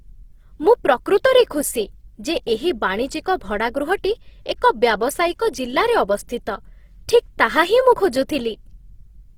ମୁଁ ପ୍ରକୃତରେ ଖୁସି ଯେ ଏହି ବାଣିଜ୍ୟିକ ଭଡ଼ାଗୃହଟି ଏକ ବ୍ୟାବସାୟିକ ଜିଲ୍ଲାରେ ଅବସ୍ଥିତ। ଠିକ୍ ତାହା ହିଁ ମୁଁ ଖୋଜୁଥିଲି।